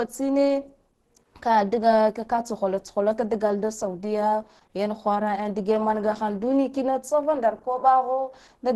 tsine, ka daga ka tshula tshula ka dga la da saudiya yan hwaran ai dage mangaha duniya kino tsa vandar koɓaho da